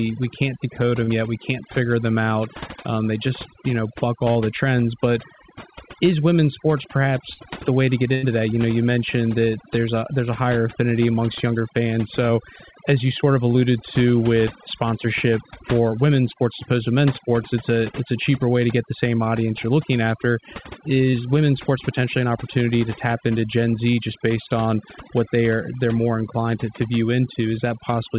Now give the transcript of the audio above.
we can't decode them yet. We can't figure them out. Um, they just, you know, buck all the trends. But is women's sports perhaps the way to get into that. You know, you mentioned that there's a there's a higher affinity amongst younger fans. So, as you sort of alluded to with sponsorship for women's sports opposed to men's sports, it's a it's a cheaper way to get the same audience you're looking after. Is women's sports potentially an opportunity to tap into Gen Z just based on what they are they're more inclined to, to view into? Is that possibly